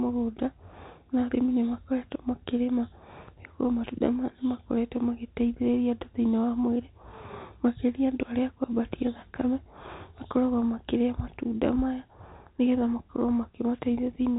mũgũnda, na arĩmi nĩmakoretwo makĩrĩma, nĩgũkorwo matunda maya nĩmakoretwo magĩtaithĩrĩria andũ thĩiniĩ wa mwĩrĩ, makĩria andũ arĩa akwambatia thakame, makoragwo makĩrĩa matunda maya, nĩgetha makorwo makĩmateithia thĩinĩ